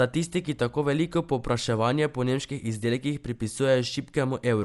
Statistiki tako veliko povpraševanje po nemških izdelkih pripisujejo šibkemu evru.